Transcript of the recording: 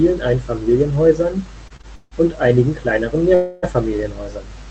vielen Einfamilienhäusern und einigen kleineren Mehrfamilienhäusern.